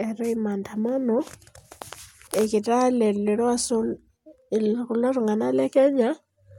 eetae maandamano egira elelero ekenya